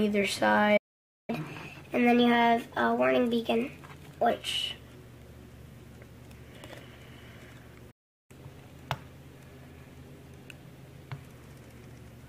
either side, and then you have a warning beacon, which